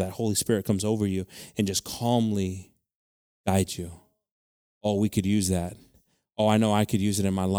that Holy Spirit comes over you and just calmly guides you. Oh, we could use that. Oh, I know I could use it in my